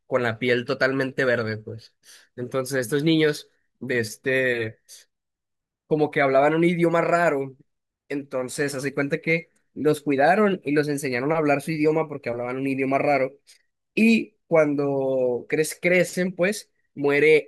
con la piel totalmente verde, pues. Entonces, estos niños de este como que hablaban un idioma raro. Entonces, hace cuenta que los cuidaron y los enseñaron a hablar su idioma porque hablaban un idioma raro. Y cuando cre- crecen, pues muere